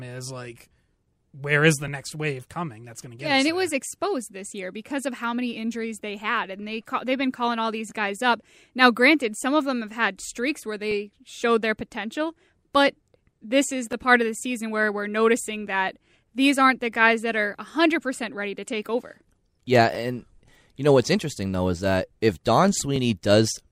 is. Like, where is the next wave coming that's going to get yeah, and there? it was exposed this year because of how many injuries they had and they call, they've been calling all these guys up now granted some of them have had streaks where they showed their potential but this is the part of the season where we're noticing that these aren't the guys that are 100% ready to take over yeah and you know what's interesting though is that if don sweeney does